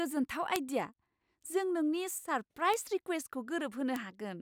गोजोनथाव आइडिया! जों नोंनि सारप्राइस रिक्वेस्टखौ गोरोबहोनो हागोन!